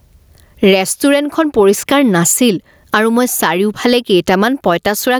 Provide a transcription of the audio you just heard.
ৰেষ্টুৰেণ্টখন পৰিষ্কাৰ নাছিল আৰু মই চাৰিওফালে কেইটামান পঁইতাচোৰা